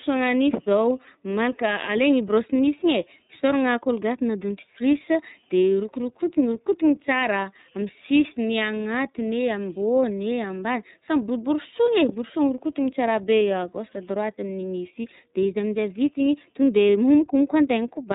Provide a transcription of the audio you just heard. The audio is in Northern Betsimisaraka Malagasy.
nify zaoo, malaka, alegny brosse nify igny e, sôragnà kolgaty na dentifrice de rokorokotigny rokotigny tsara, amy sisigny, agnatiny eh, ambôny eh, ambany. Samy boroborosogna eh, borosogna rokotiny tsara be à gauche à droite amin’i nify i, de izy amizay vita igny de mohomokomoko antegna. Koba-